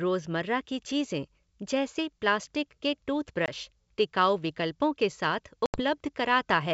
रोज़मर्रा की चीज़ें, जैसे प्लास्टिक की टूथब्रश, टिकाऊ विकल्पों के साथ उपलब्ध कराता